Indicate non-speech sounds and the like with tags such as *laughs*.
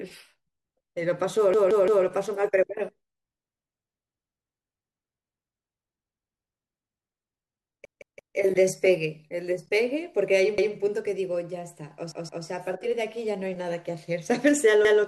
lo paso, lo paso mal, pero bueno, el despegue, el despegue, porque hay un punto que digo, ya está, o sea, a partir de aquí ya no hay nada que hacer, *laughs* ¿sabes? Sea lo